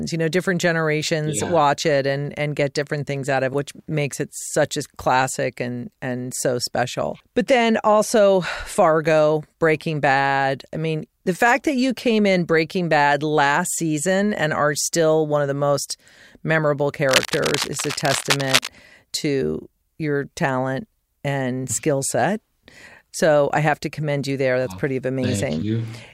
you know, different generations yeah. watch it and and get different things out of, it, which makes it such a classic and and so special. But then also Fargo, Breaking Bad. I mean, the fact that you came in Breaking Bad last season and are still one of the most memorable characters is a testament to your talent and skill set. So I have to commend you there. That's oh, pretty amazing.